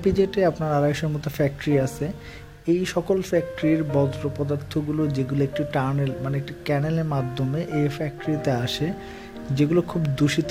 ইপিজেটে আপনার আড়াইশোর মতো ফ্যাক্টরি আছে এই সকল ফ্যাক্টরির বজ্র পদার্থগুলো যেগুলো একটি টানেল মানে একটি ক্যানেলের মাধ্যমে এই ফ্যাক্টরিতে আসে যেগুলো খুব দূষিত